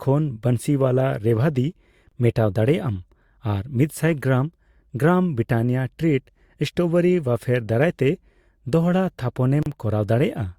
ᱠᱷᱚᱱ ᱵᱟᱱᱥᱤᱣᱟᱞᱟ ᱨᱮᱵᱷᱫᱤ ᱢᱮᱴᱟᱣ ᱫᱟᱲᱮᱭᱟᱜ ᱟᱢ ᱟᱨ ᱢᱤᱛᱥᱟᱭ gram , gram Britannia treat strawberry wafer ᱫᱟᱨᱟᱭᱛᱮ ᱫᱚᱲᱦᱟ ᱛᱷᱟᱯᱚᱱᱮᱢ ᱠᱚᱨᱟᱣ ᱫᱟᱲᱮᱭᱟᱜᱼᱟ ᱾